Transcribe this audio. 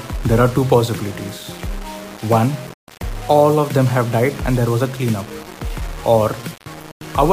there are two possibilities. One, all of them have died and there was a cleanup. Or,